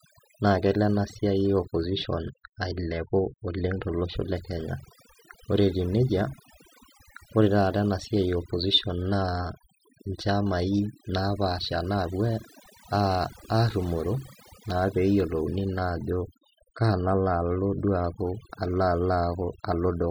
na kelo enasiai e opposition ailepu oleng tolosho le Kenya. Ore etiu nejia, ore taata enasiai e opposition naa nchamai napaasha napuo arrumoro, naa peyiolouni naa ajo kaa nalo alo duo aku alalaku, alo